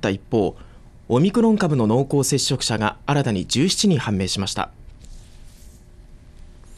た一方オミクロン株の濃厚接触者が新たに17人判明しました